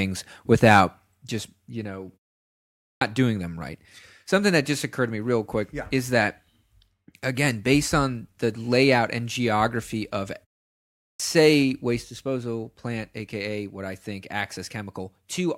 things without just you know not doing them right. Something that just occurred to me real quick yeah. is that again, based on the layout and geography of say waste disposal plant aka what I think Access Chemical to